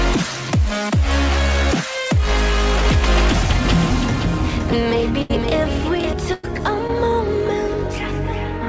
Maybe if we took a moment